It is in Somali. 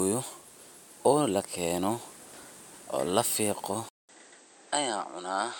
oo lakeno oo lafiqo ayan cuna,